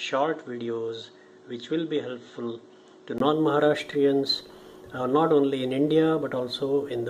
short videos which will be helpful to non Maharashtrians uh, not only in India but also in